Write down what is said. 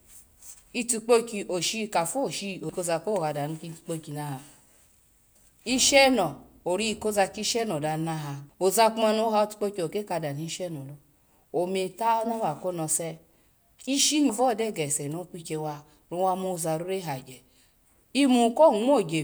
itikpoki kapi oshiyi koza kohoha danu kitikpoki danu naha, isheno oriko kisheno danu naha, ozano kama ha otukpoki okere ga danu isheno lo, ome ta na wa ko nose ishinye ovu gyo gese no kwikyo wa, owa moza rora hagya imu ko ngma gya